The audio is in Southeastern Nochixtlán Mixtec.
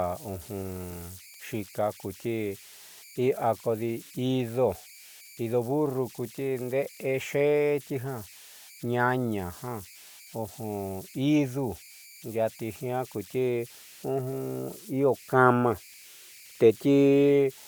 ujun, xhika kutii hi akodii hí ndo'o, ido'o burro kuti nré hé chetijan ñañajan ojon indú cheti jian kutii jo jon ihó cama techi